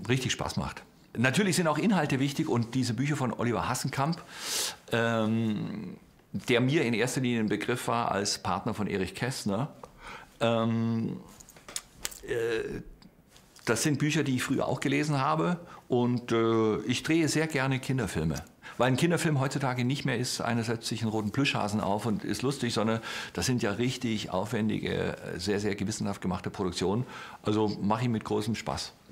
richtig Spaß macht. Natürlich sind auch Inhalte wichtig und diese Bücher von Oliver Hassenkamp, ähm, der mir in erster Linie ein Begriff war als Partner von Erich Kästner, ähm, äh, das sind Bücher, die ich früher auch gelesen habe und äh, ich drehe sehr gerne Kinderfilme. Weil ein Kinderfilm heutzutage nicht mehr ist, einer setzt sich einen roten Plüschhasen auf und ist lustig, sondern das sind ja richtig aufwendige, sehr, sehr gewissenhaft gemachte Produktionen. Also mache ich mit großem Spaß.